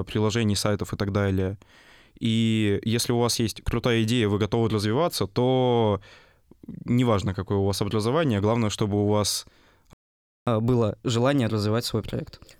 приложений, сайтов и так далее. И если у вас есть крутая идея, вы готовы развиваться, то неважно, какое у вас образование, главное, чтобы у вас было желание развивать свой проект.